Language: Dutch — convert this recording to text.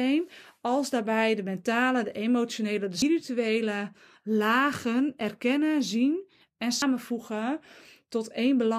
als daarbij de mentale, de emotionele, de spirituele lagen erkennen, zien en samenvoegen tot één